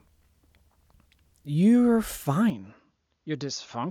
You're fine. You're dysfunctional,